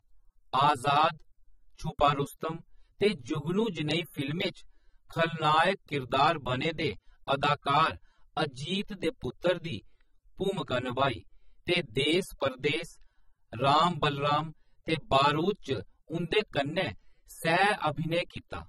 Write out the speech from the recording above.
'आज़ाद', 'छुपा रुस्तम' ते जुगनू जनेही फिल्में च खलनायक किरदार बने दे अदाकार अजीत दे पुत्तर दी भूमका नभाई ते 'देस परदेस, 'राम बलराम' ते 'बारूद' च उंʼदे कन्नै सैह् अभिनय कीता।